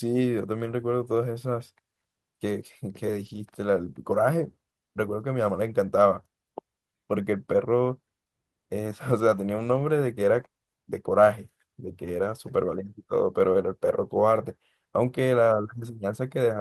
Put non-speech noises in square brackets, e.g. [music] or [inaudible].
sí, yo también recuerdo todas esas que, [laughs] que, que dijiste. la- el coraje, recuerdo que a mi mamá le encantaba, porque el perro Es- [laughs] o sea, tenía un nombre de que era de coraje, de que era súper valiente y todo, pero era el perro cobarde. Aunque la, las enseñanzas que dejaba